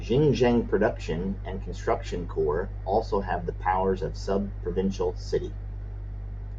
Xinjiang Production and Construction Corps also has the powers of a sub-provincial city.